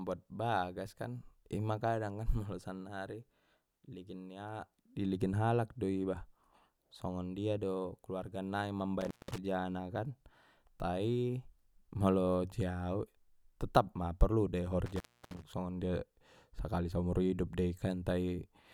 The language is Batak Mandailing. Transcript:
mambuat bagas kan ima kadang kan molo sannari ligin ia iligin halak do iba songon dia do kaluarga nai mambaen horja na kan tai molo jau totap ma porlu dei horjai songon sakali sa umur hidup dei kan tai